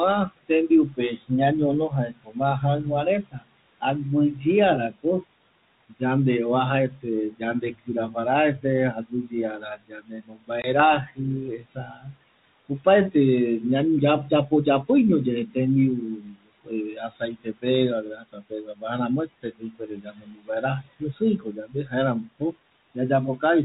ma tembiupe ñañono jaeko ma jaƚva reta aguƚyearako yande oajaete yandekƚra paraete aguƚyeara yande mombaerajƚ, esa opaete mbae tembiu yayapo yapoiño yave tembiu aceite pegua aramueteko ipuere yande mombaerajƚ, pƚsƚiko yande jaeramoko yayapokavita